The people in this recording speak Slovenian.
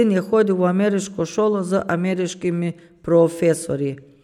je hodil v ameriško šolo, z ameriškimi profesorji.